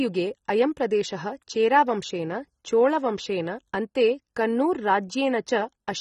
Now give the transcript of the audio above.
अयं प्रदेशः चेरा वंशेन, चोळ वंशेन, अन्ते कन्नूर् राज्येन च